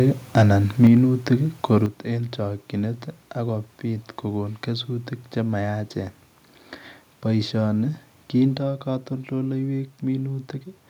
anan minutiik ii koruut en chakyineet akobiit kogoon kesutiik che mayacheen, Boisioni kindaa katoltoleiweek minutiik